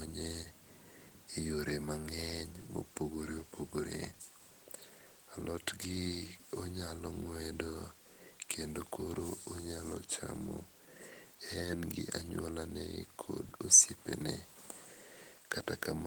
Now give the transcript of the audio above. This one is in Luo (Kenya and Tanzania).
konye eyore mang'eny mopogore opogore. Alot gi onyalo ng'wedo kendo koro onyalo chamo en gi anyuolane kod osiepene. Kata kamano